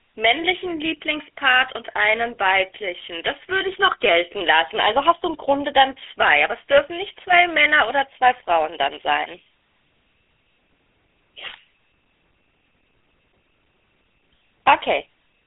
männlichen Lieblingspart und einen weiblichen. Das würde ich noch gelten lassen. Also hast du im Grunde dann zwei, aber es dürfen nicht zwei Männer oder zwei Frauen dann sein. Okay.